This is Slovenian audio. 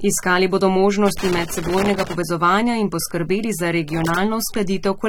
Iskali bodo možnosti medsebojnega povezovanja in poskrbeli za regionalno uskladitev